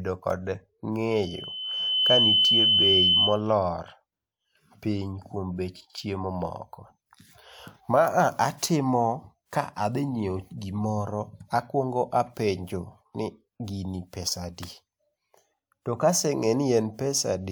bedo kod ng'eyo kanitie bei molor piny kuom bech chiemo moko. Ma a atimo kadhi ng'iewo gimoro, akuongo apenjo ni gini pesadi. To kaseng'eyo ni en pesadi